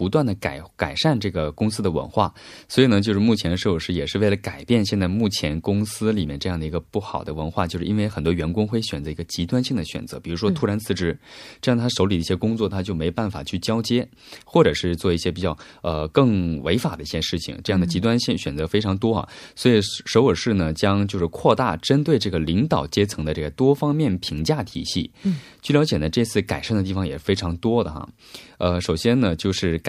断的改改善这个公司的文化。所以呢，就是目前首尔市也是为了改变现在目前公司里面这样的一个不好的文化，就是因为很多员工。会选择一个极端性的选择，比如说突然辞职，这样他手里的一些工作他就没办法去交接，或者是做一些比较呃更违法的一些事情。这样的极端性选择非常多啊，所以首尔市呢将就是扩大针对这个领导阶层的这个多方面评价体系。嗯，据了解呢，这次改善的地方也是非常多的哈。呃，首先呢就是改